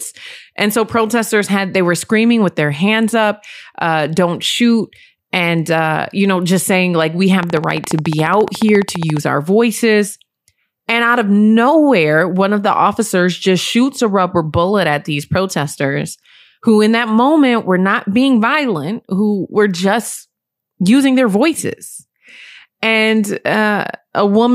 and so protesters had they were screaming with their hands up uh, don't shoot and uh, you know just saying like we have the right to be out here to use our voices and out of nowhere, one of the officers just shoots a rubber bullet at these protesters who, in that moment, were not being violent, who were just using their voices. And uh, a woman,